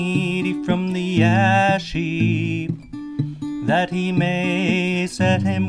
needy from the ash heap, that he may set him